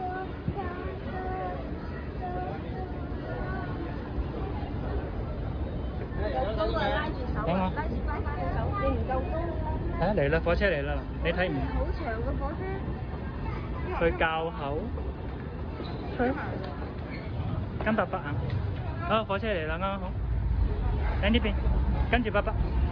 拉拉住住手，等手，你唔夠高。啊嚟啦，火车嚟啦，你睇唔？好长嘅火车。去滘口。吹。跟爸爸啊！啊，火车嚟啦，啱啱好。喺呢边，跟住爸爸。